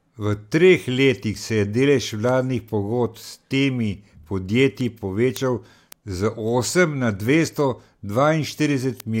V treh letih se je delež vladnih pogodb s temi podjetji povečal z osem na dvesto dvainštirideset